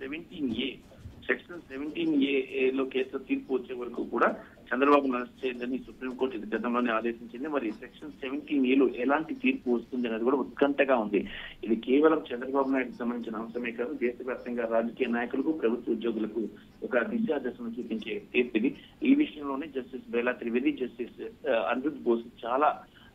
seventeen A section seventeen ఏలో కేసులో తీర్పు వచ్చే వరకు కూడా చంద్రబాబు అరెస్ట్ చేయాలని సుప్రీంకోర్టు ఇది గతంలోనే ఆదేశించింది మరి సెక్షన్ సెవెంటీన్ ఏలో ఎలాంటి తీర్పు వస్తుంది అనేది కూడా ఉత్కంఠగా ఉంది ఇది కేవలం చంద్రబాబు నాయుడుకు సంబంధించిన అంశమే కాదు దేశవ్యాప్తంగా రాజకీయ నాయకులకు ప్రభుత్వ ఉద్యోగులకు ఒక దిశా దశను చూపించే తీర్పు ఇది ఈ విషయంలోనే జస్టిస్ బేలా త్రివేది జస్టిస్ అనిరుద్ బోస్ చాలా